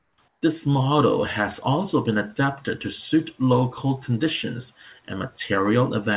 This model has also been adapted to suit local conditions and material